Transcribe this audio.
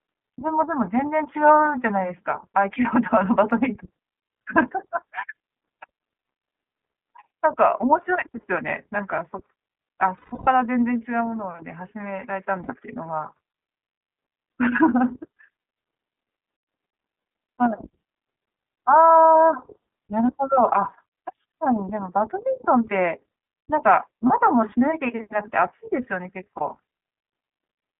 それもでも全然違うじゃないですか。合気道とあのバドミントン。なんか、面白いですよね。なんか、そ、あ、そこから全然違うものをね、始められたんっていうのは。はい。ああ、なるほど。あ、確かに、でもバドミントンって、なんか、窓も閉めなきゃいけなくて暑いですよね、結構。